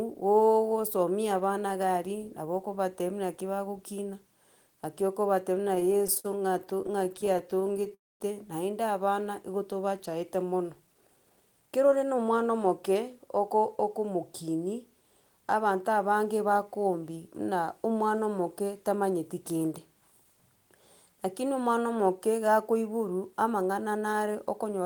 ooogosomia abana iga aria nabo okobatebi naki bagokina, naki okobatebi na yeso ng'a ato naki atongete, naende abana igo tobachaete mono, kero ore na mwana omoke oko okomokinia, abanto abange bakoombia muna omwana omoke tamanyeti kende, lakini omwana omoke iga akoiborwa amang'ana nare okonyora